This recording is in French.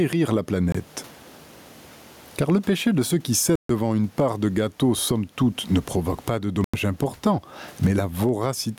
périr la planète. Car le péché de ceux qui cèdent devant une part de gâteau, somme toute, ne provoque pas de dommages importants, mais la voracité